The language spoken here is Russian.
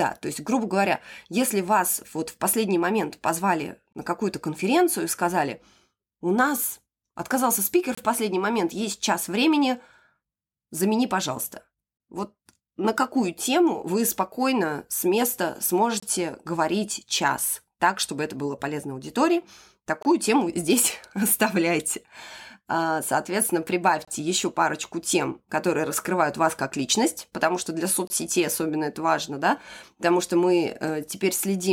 То есть, грубо говоря, если вас вот в последний момент позвали на какую-то конференцию и сказали, у нас отказался спикер в последний момент, есть час времени, замени, пожалуйста. Вот на какую тему вы спокойно с места сможете говорить час – так, чтобы это было полезно аудитории. Такую тему здесь оставляйте. А, соответственно, прибавьте еще парочку тем, которые раскрывают вас как личность, потому что для соцсетей особенно это важно, да, потому что мы э, теперь следим